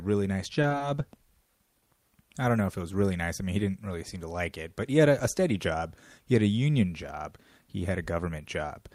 really nice job. I don't know if it was really nice. I mean, he didn't really seem to like it, but he had a, a steady job. He had a union job. He had a government job.